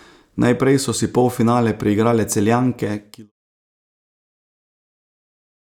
Najprej so si polfinale priigrale Celjanke, ki lovijo že deveti naslov pokalnih prvakinj.